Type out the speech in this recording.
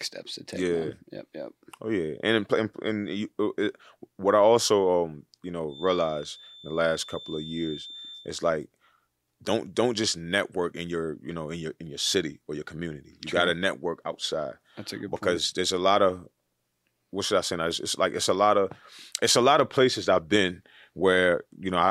steps to take. Yeah. On. Yep. Yep. Oh yeah, and and, and you, it, uh, uh, what I also um you know realized in the last couple of years is like don't don't just network in your you know in your in your city or your community. You got to network outside. That's a good because point. there's a lot of what should I say? Now? It's, it's, like it's a lot of it's a lot of places I've been where you know I,